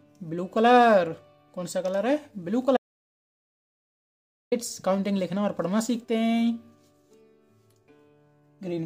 blue colour कौन सा colour है ब्लू एट्स काउंटिंग लिखना और पढ़ना सीखते हैं ग्रीन